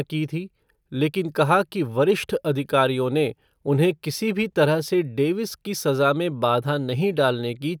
की थी, लेकिन कहा कि वरिष्ठ अधिकारियों ने उन्हें किसी भी तरह से डेविस की सज़ा में बाधा नहीं डालने की